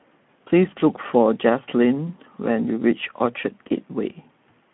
please look for Jazlyn when you reach Orchard Gateway